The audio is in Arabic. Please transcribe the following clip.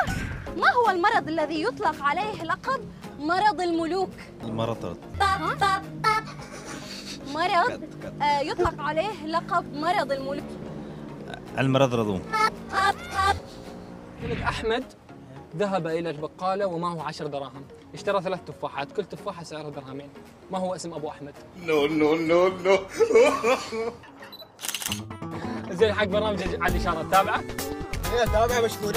ما هو المرض الذي يطلق عليه لقب مرض الملوك المرض مرض آه، يطلق عليه لقب مرض الملك المرض رضو ملك احمد ذهب الى البقاله ومعه عشر دراهم اشترى ثلاث تفاحات كل تفاحه سعرها درهمين ما هو اسم ابو احمد نو نو نو نو زين حق برنامج على الاشاره تتابعه ايه تابع مشكورين